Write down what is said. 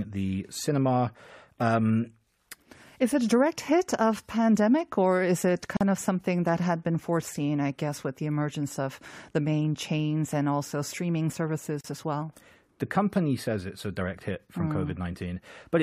the cinema. Um, is it a direct hit of pandemic or is it kind of something that had been foreseen, I guess, with the emergence of the main chains and also streaming services as well? the company says it's a direct hit from mm. COVID 19, but